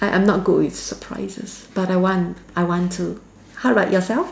I I'm not good with surprises but I want I want to how about yourself